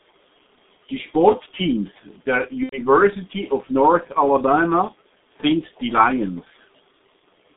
Die Sportteams der University of North Alabama sind die "Lions".